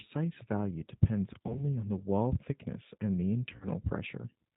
precise value depends only on the wall thickness and the internal pressure.